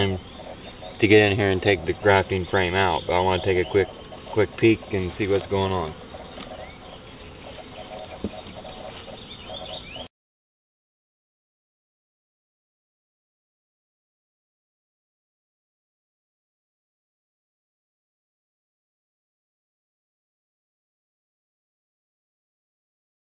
to get in here and take the grafting frame out, but I want to take a quick quick peek and see what's going on.